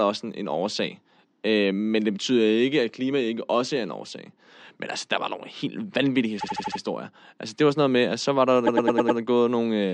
også en, en årsag. Øh, men det betyder ikke, at klima ikke også er en årsag. Men altså, der var nogle helt vanvittige historier. Altså, det var sådan noget med, at så var der gået nogle,